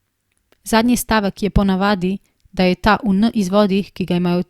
Zadnji stavek je ponavadi, da je ta v N izvodih, ki ga imajo